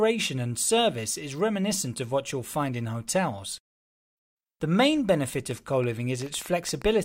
decoration and service is reminiscent of what you'll find in hotels. The main benefit of co living is its flexibility.